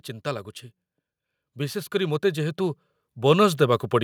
ଚିନ୍ତା ଲାଗୁଛି, ବିଶେଷ କରି ମୋତେ ଯେହେତୁ ବୋନସ ଦେବାକୁ ପଡ଼ିବ।